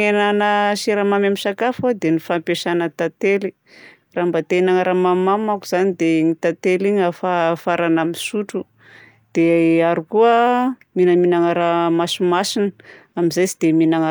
fagnenana siramamy amin'ny sakafo a dia ny fampiasana tantely. Raha mba te ihinana mamimamy manko izany dia iny tantely iny efa hafa- hafarana amin'ny sotro. Dia ary koa mila mihinana raha masimasina amin'izay tsy dia mihinana